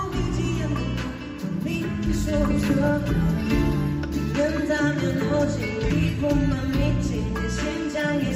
보이지 않는 건 믿을 수 없어 믿는다면 오직 내 기쁨만 믿